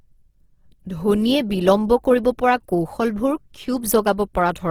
ধোনীয়ে বিলম্ব কৰিব পৰা কৌশলবোৰ ক্ষোভ জগাব পৰা